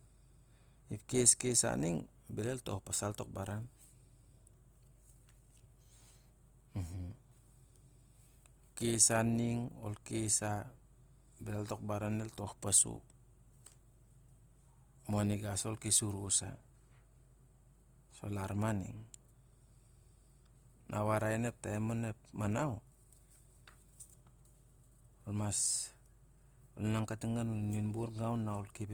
Na ki kes, kes sa ding be el to pas al tok baran. Kes sa ning, ol kes su, belal tok baran el toh pas u, ma u aainga sa ol kes urus so, lar ma ning. A warai na on ep taim onep manau, ol mas inaa kating on ep aen bual gau, ol kep